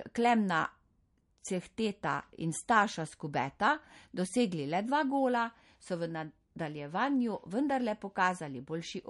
Klemna Cehteta in Staša Skubeta dosegli le dva gola, so v nadaljevanju vendarle pokazali boljši